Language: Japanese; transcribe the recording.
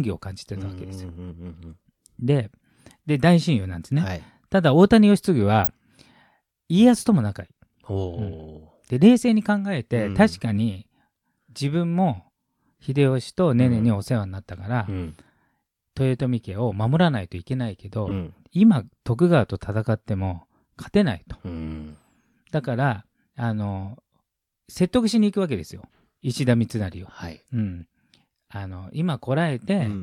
義を感じてたわけですよ。でで大親友なんですね。はい、ただ大谷義次は家康とも仲いい。うん、で冷静に考えて、うん、確かに自分も秀吉とネネにお世話になったから、うん、豊臣家を守らないといけないけど、今徳川と戦っても勝てないと。だからあの説得しに行くわけですよ石田三成を。はい、うん、あの今こらえて、